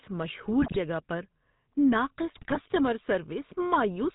اس مشہور جگہ پر ناقص کسٹمر سروس مایوس